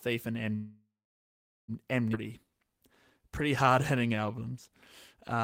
Thief and Am- Amnesiac pretty pretty hard hitting albums.